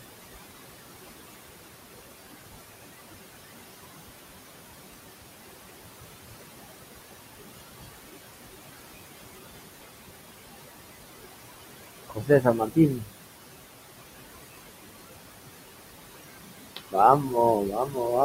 José de San Martín. Vamos, vamos,